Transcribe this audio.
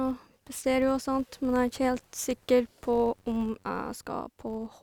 noe Pstereo og sånt, men jeg er itj helt sikker på om jeg skal på